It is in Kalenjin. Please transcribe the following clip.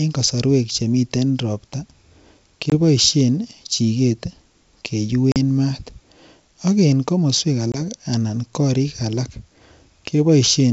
eng kasarwek chemiten ropta keboishen chikeet keuen maat ako en komoswek alak anan en korik alak keboishen